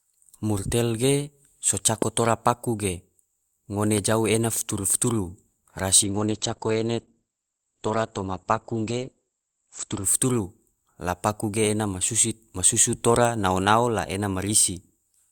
Murtel ge so cako tora paku ge, ngone jau ea futuru-futuru rasi ngone cako ene tora toma paku ge futuru-futuru, la paku ge ena masusu tora nao-nao la ena ma risi.